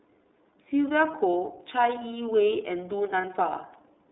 Sylvia Kho Chai Yee Wei and Du Nanfa